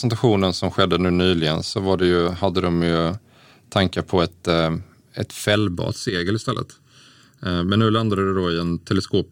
presentationen som skedde nu nyligen så var det ju, hade de ju tankar på ett, eh, ett fällbart segel istället. Men nu landade det då i en teleskopisk,